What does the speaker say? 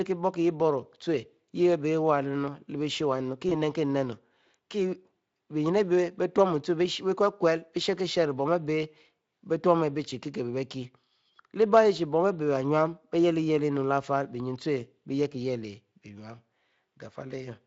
uyurro ute yeh abie yahmu, kie ennue kie beynue bie-aule, bieghenish ero kie-kieh biequleh bon chie bon abieh beynue ute beieh leh-bon abie beynnu